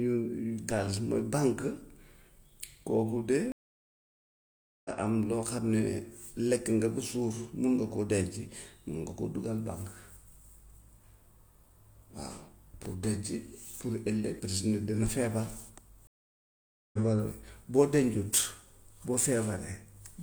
kaalis mooy bànk kooku de am loo xam ne lekk nga ba suur mun nga koo denc, mun nga koo dugal banque, waaw pour denc pour ëllëg parce que nit dana feebar feebar boo dencut, boo feebaree